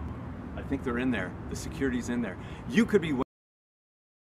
I think they're in there. The security's in there. You could be winning